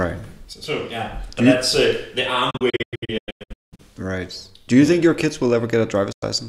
Right. So, so yeah, you, that's uh, the arm way Um, right. Do you think your kids will ever get a driver's license?